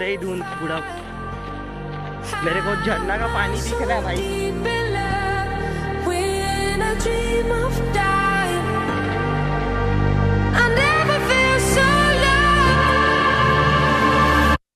ही धुंध पूरा मेरे को झरना का पानी दिख रहा है भाई